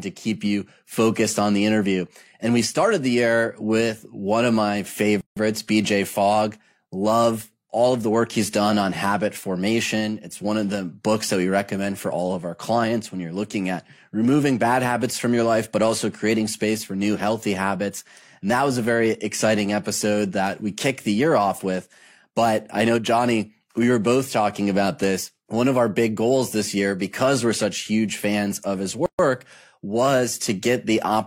to keep you focused on the interview. And we started the year with one of my favorites, BJ Fogg. Love all of the work he's done on habit formation. It's one of the books that we recommend for all of our clients when you're looking at removing bad habits from your life, but also creating space for new healthy habits. And that was a very exciting episode that we kicked the year off with. But I know, Johnny, we were both talking about this. One of our big goals this year, because we're such huge fans of his work, was to get the